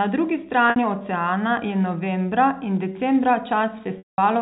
Na drugi strani oceana je novembra in decembra čas festivalov